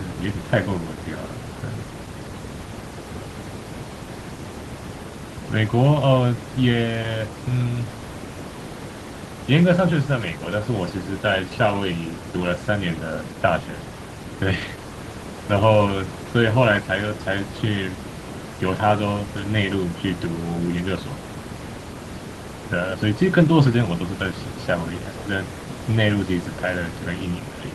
对，有点太过国际化了，美国呃，也嗯，严格上确实在美国，但是我其实在夏威夷读了三年的大学，对，然后所以后来才又才去犹他州的内陆去读研究所对，所以其实更多时间我都是在夏夏威夷啊，在内陆其实只待了大概一年而已。